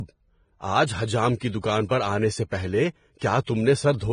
آج حجام کی دکان پر آنے سے پہلے کیا تم نے سر دھو